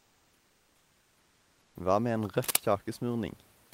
Hva med en røff kjakesmurning?